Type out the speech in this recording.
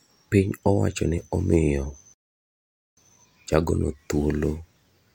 Piny owacho ne omiyo jagono thuolo